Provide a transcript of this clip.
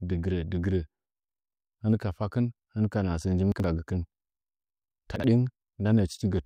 dɨ gɨrɚ hin ka fakin hin ka naha sɚ nji mɨh ka gɚkɨh taɗing nda nɚɚ tichi gɨ